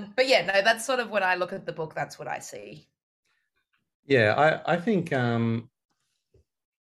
but yeah, no, Nat's sort of when I look at the book, that's what I see. Yeah, I, I think, um,